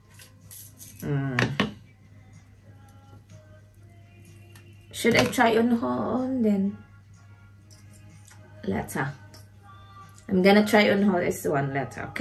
Mm. Should I try on hold then? Letter. I'm gonna try on hold this one letter,